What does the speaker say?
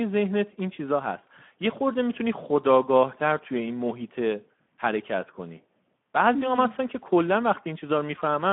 ذهنت این چیزا هست یه خورده میتونی خداگاهتر توی این محیط حرکت کنی بعضی هم هستن که کلا وقتی این چیزا رو میفهمن